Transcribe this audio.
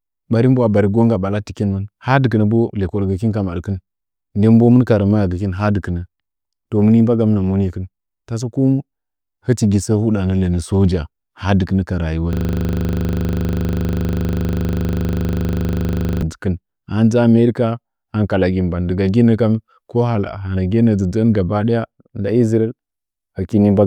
ɓari mbawa bari gonga ɓa lattɨkɨn mɨn maɗkɨn nden bo hɨmɨn ka rɚ maya gɚkɨh ha dɨkɨnɚ to muni mbagamna monikɨn asɚ komu hɨchi gi sɚ huɗanɚ lɚnɚ soja ha dɨkɨnɚ rayu wainyi dzɨkɨn a hɨnɨm dzɨ a america hakala gi mɨ ban dɨga gɨi nɚ kam hanɚgiye dzɚ dzɚ gaba daya nda isreal hɨchi ni mbaga